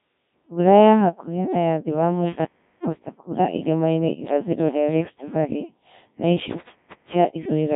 Mbura ya hakuhĩ na ya thĩ wa mũigana yahota kuura irĩma-inĩ irathĩro rĩa Rift Valley na icigo cia ithũĩro